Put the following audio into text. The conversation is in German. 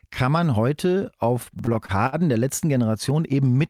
kann man heute auf Blockaden der letzten Generation eben mit